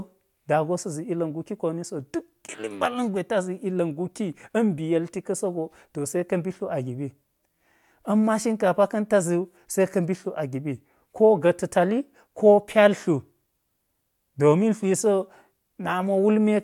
da go sa̱ zi illa̱ nguki kooni so duk kili mbala̱n gwe ta zi illa̱ nguki a̱m ba̱ yelti ka̱ sogo to se ka̱ mbi tlu agiɓi, a̱m mashinkafa ka̱n ta zi wu seka mbi thi agiɓi ko ga̱ ta̱tali ko pyal tlu, domin thiisi wo na mi wo wul me